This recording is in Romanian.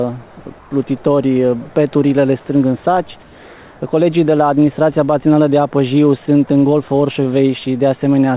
plutitorii, peturile le strâng în saci. Colegii de la Administrația Bațională de Apă Jiu sunt în Golful Orșovei și de asemenea